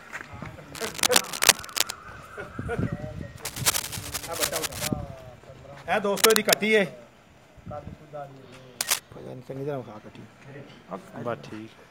ਆ ਬਚਾਓ ਕਾ ਇਹ ਦੋਸਤੋ ਇਹਦੀ ਕੱਟੀ ਏ ਭਜਨ ਚੰਗੀ ਤਰ੍ਹਾਂ ਖਾ ਕੱਟੀ ਬਸ ਠੀਕ